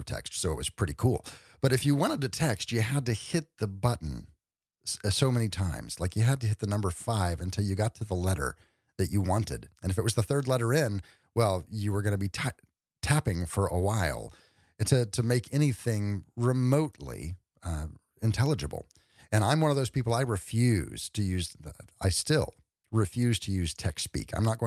text, so it was pretty cool. But if you wanted to text, you had to hit the button uh, so many times. Like you had to hit the number five until you got to the letter that you wanted. And if it was the third letter in, well, you were going to be t- tapping for a while to to make anything remotely uh, intelligible. And I'm one of those people. I refuse to use. The, I still refuse to use text speak. I'm not going